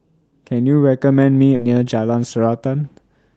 Can YOU recommend Me near Jalan Srantan